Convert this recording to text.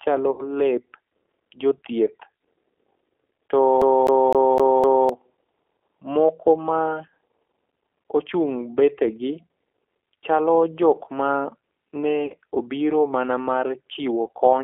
machalo lep jothieth. To moko ma ochung' bethe gi, chalo jok ma ne obiro mana mar chiwo kony